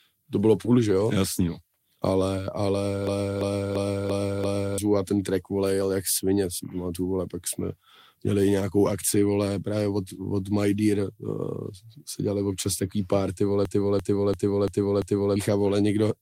to bylo půl půl, že jo? Jasný, jo. No. Ale, ale odezvu a ten track, vole, jel jak svině, si tu vole, pak jsme měli nějakou akci, vole, právě od, od My Dear, uh, se dělali občas takový party, vole, a, vole, někdo